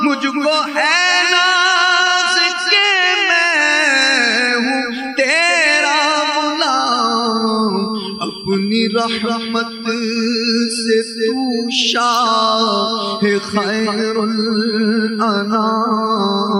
اپنی رحمت سے شاہ خیر الانام